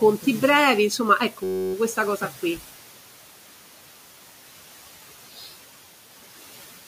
racconti brevi, insomma, ecco questa cosa qui.